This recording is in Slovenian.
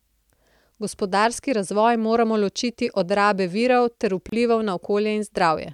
Gospodarski razvoj moramo ločiti od rabe virov ter vplivov na okolje in zdravje.